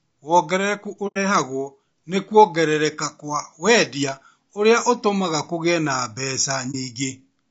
Wongerereku ũrehagwo nĩ kuongerereka kwa wendia ũrĩa ũtũmaga kũgie na mbeca nyingĩ